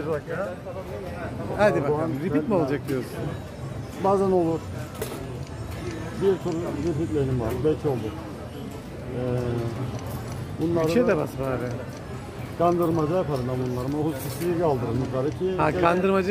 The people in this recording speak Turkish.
rakam. Hadi bakalım ribit mi olacak diyorsun? Bazen olur. Bir tur ribitlerim var. Beş oldu. Ee, bunları Üçe de bas bari. Kandırmaca yaparım ben bunları. O hususiyi kaldırırım yukarı ki. Ha şey- kandırmaca